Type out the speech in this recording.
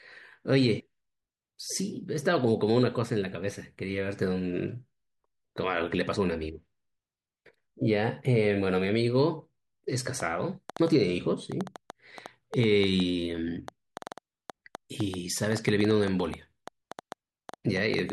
Oye, sí, estaba como, como una cosa en la cabeza. Quería verte de un, como algo que le pasó a un amigo. Ya, eh, bueno, mi amigo es casado, no tiene hijos, ¿sí? Eh, y, mm, y sabes que le vino una embolia. Ya, y, eh,